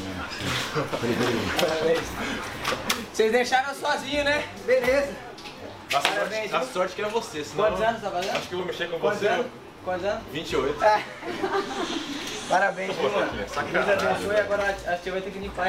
Parabéns. Vocês deixaram eu sozinho, né? Beleza. A Parabéns, sorte, a sorte que era você, senão... Quantos anos você tá fazendo? Acho que eu vou mexer com Quantos você. Anos? Quantos anos? 28. É. Parabéns, Essa mano? Né? Deus abençoe, agora a tia vai ter que limpar.